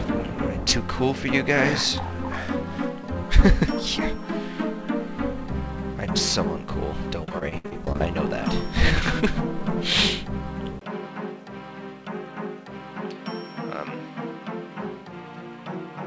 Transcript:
too cool for you guys? yeah. I'm so uncool. Don't worry, people. I know that.